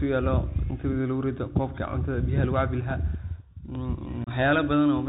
uyalo cuntada lugurito kobki biyaha lugucabi laha waxayal badan